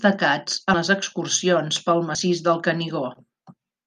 destacats les excursions pel massís del Canigó.